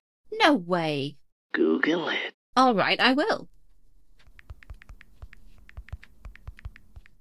No way. Google it. All right, I will.